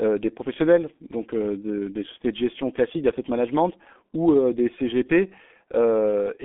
euh, des professionnels, donc des sociétés de gestion classiques d'asset management ou des CGP euh,